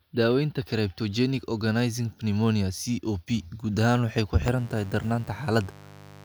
Daaweynta cryptogenic organizing pneumonia (COP) guud ahaan waxay kuxirantahay darnaanta xaalada.